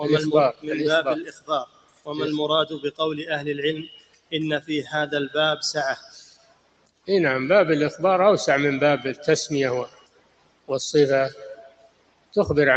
وما الإخبار. من باب الإخبار وما إيه. المراد بقول أهل العلم إن في هذا الباب سعة اي نعم باب الإخبار أوسع من باب التسمية والصفة تخبر